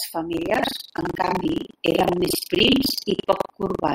femelles, en canvi, eren més prims i poc corbats.